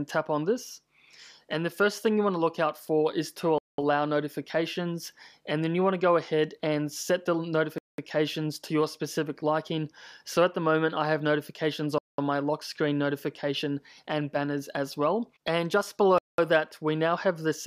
tap on this and the first thing you want to look out for is to allow notifications. And then you want to go ahead and set the notifications to your specific liking. So at the moment, I have notifications on my lock screen notification and banners as well. And just below that, we now have the